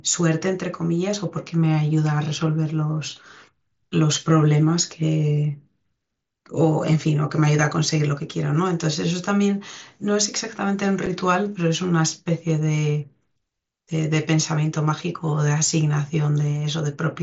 suerte, entre comillas, o porque me ayuda a resolver los, los problemas que, o en fin, o que me ayuda a conseguir lo que quiero, ¿no? Entonces eso también no es exactamente un ritual, pero es una especie de de, de pensamiento mágico, de asignación de eso, de